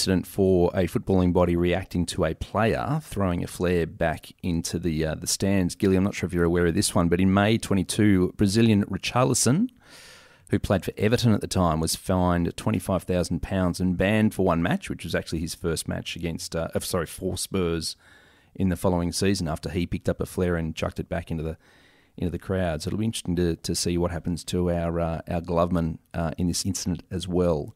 for a footballing body reacting to a player throwing a flare back into the uh, the stands. Gilly, I'm not sure if you're aware of this one, but in May 22, Brazilian Richarlison, who played for Everton at the time, was fined £25,000 and banned for one match, which was actually his first match against, uh, sorry, for Spurs in the following season after he picked up a flare and chucked it back into the into the crowd. So it'll be interesting to, to see what happens to our uh, our gloveman uh, in this incident as well.